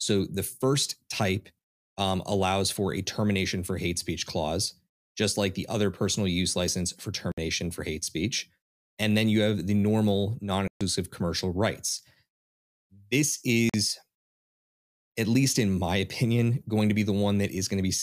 So the first type um, allows for a termination for hate speech clause, just like the other personal use license for termination for hate speech. And then you have the normal non exclusive commercial rights. This is, at least in my opinion, going to be the one that is going to be